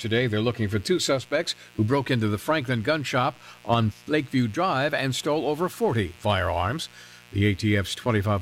yesterday they're looking for two suspects who broke into the Franklin gun shop on Lakeview Drive and stole over 40 firearms. The ATF's $2,500